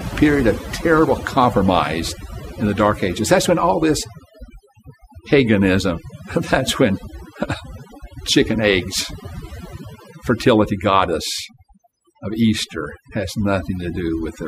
period of terrible compromise in the Dark Ages. That's when all this paganism. That's when chicken eggs, fertility goddess of Easter, has nothing to do with the